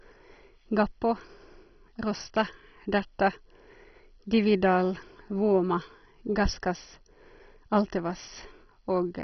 Gappo, Rosta, Daertta, Dividal, Vouma, Gaskas, Altevass og